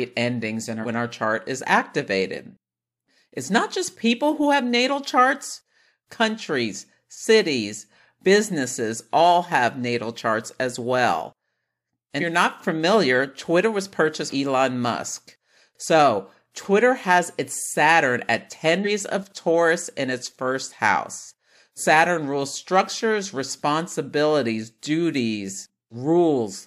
endings in our when our chart is activated. It's not just people who have natal charts, countries, cities, businesses all have natal charts as well. And you're not familiar, Twitter was purchased Elon Musk. So Twitter has its Saturn at 10 degrees of Taurus in its first house. Saturn rules structures, responsibilities, duties, rules,